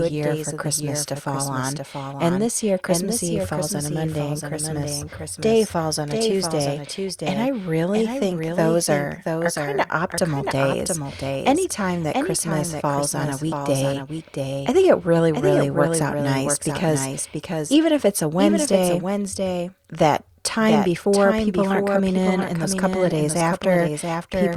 good days of the year for Christmas to fall on? And this year, Christmas Eve falls on a Monday and Christmas Day falls on a Tuesday. And I really think those are, are kind of optimal days. Anytime that Christmas falls on a weekday, I think it really, really works out nice because even if it's a Wednesday, that time before people aren't coming in, and those couple of days after